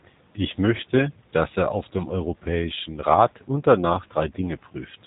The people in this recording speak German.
Ich möchte, dass er auf dem Europäischen Rat und danach drei Dinge prüft.